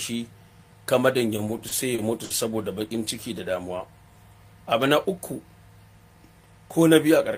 shi kamadan ya mutu sai ya mutu saboda bakin ciki da damuwa abu na uku ko na biyu a